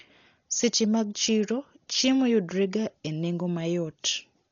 Seche mag chiro chiemo yudrega e nengo mayot.